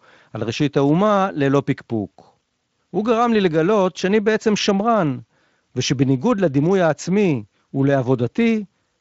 על ראשית האומה ללא פקפוק. הוא גרם לי לגלות שאני בעצם שמרן, ושבניגוד לדימוי העצמי ולעבודתי,